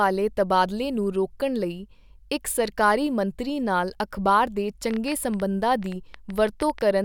ਵਾਲੇ ਤਬਾਦਲੇ ਨੂੰ ਰੋਕਣ ਲਈ ਇੱਕ ਸਰਕਾਰੀ ਮੰਤਰੀ ਨਾਲ ਅਖਬਾਰ ਦੇ ਚੰਗੇ ਸਬੰਧਾਂ ਦੀ ਵਰਤੋਂ ਕਰਨ